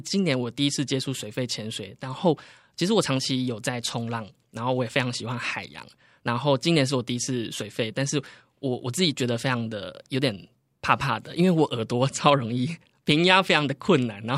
今年我第一次接触水肺潜水，然后其实我长期有在冲浪，然后我也非常喜欢海洋，然后今年是我第一次水肺，但是我我自己觉得非常的有点怕怕的，因为我耳朵 超容易 平压，非常的困难，然